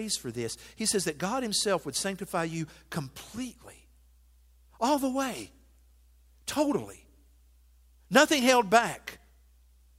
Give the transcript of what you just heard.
for this, he says that God Himself would sanctify you completely, all the way, totally, nothing held back